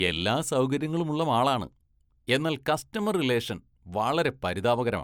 എല്ലാ സൗകര്യങ്ങളുമുള്ള മാളാണ്, എന്നാല്‍ കസ്റ്റമര്‍ റിലേഷന്‍ വളരെ പരിതാപകരമാണ്.